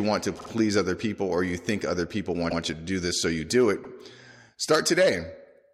want to please other people or you think other people want you to do this. So you do it. Start today.